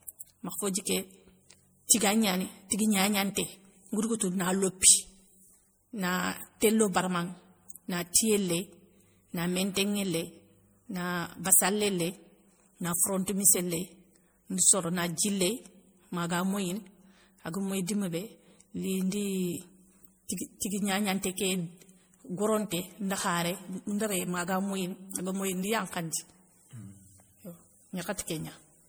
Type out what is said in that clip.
makhfodji ké, tiga gnani tigue gnagnanté, nga dougouta na lopi, na té lo barama ŋa, na tiyé ley, na métinŋé ley, na bassalé ley na foronto missé ley ndi soro na dji ley, maga moyini, aga moyi dimma bé li ndi tiga gnagnaté ké goronté nda kha rey ndeu rey ma ga moyini, aga moyi nda yankhandi, yo niakhate kéngna.